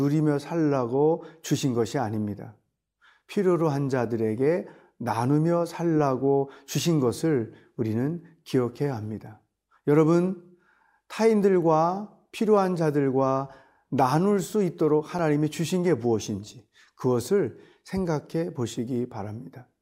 누리며 살라고 주신 것이 아닙니다. 필요로 한 자들에게 나누며 살라고 주신 것을 우리는 기억해야 합니다. 여러분, 타인들과 필요한 자들과 나눌 수 있도록 하나님이 주신 게 무엇인지 그것을 생각해 보시기 바랍니다.